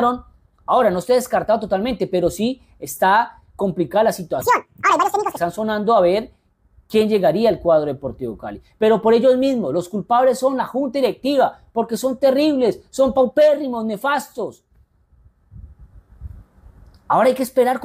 Ahora, no está descartado totalmente, pero sí está complicada la situación. Ahora, hay varios técnicos que están sonando a ver quién llegaría al cuadro deportivo Cali. Pero por ellos mismos, los culpables son la junta directiva, porque son terribles, son paupérrimos, nefastos. Ahora hay que esperar